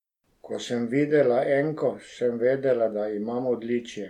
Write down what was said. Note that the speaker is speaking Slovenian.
Ko sem videla enko, sem vedela, da imam odličje.